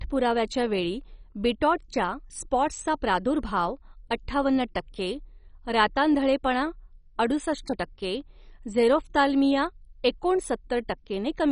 पाठपुराव्याच्या वेळी बिटॉटच्या स्पॉट्सचा प्रादुर्भाव अठ्ठावन्न टक्के, रातांधळेपणा अडुसष्ट टक्के, झेरोफ्थाल्मिया एकोणसत्तर टक्केने कमी